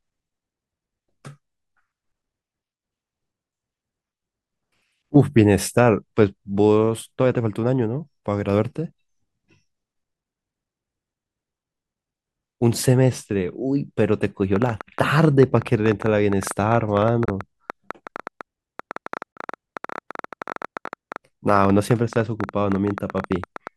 Uf, bienestar. Pues vos todavía te falta un año, ¿no? Para graduarte. Un semestre. Uy, pero te cogió la tarde para querer entrar a bienestar, mano. Nada, uno siempre está desocupado, no mienta, papi.